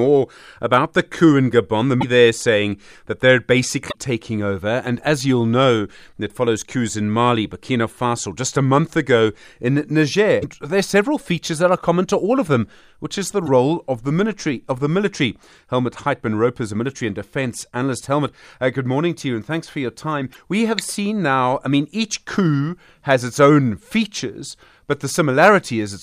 more about the coup in Gabon. The there saying that they're basically taking over. And as you'll know, it follows coups in Mali, Burkina Faso, just a month ago in Niger. And there are several features that are common to all of them, which is the role of the military. Of the military, Helmoed Heitman Roper is a military and defense analyst. Helmoed, uh, good morning to you, and thanks for your time. We have seen now. I mean, each coup has its own features. But the similarity is it's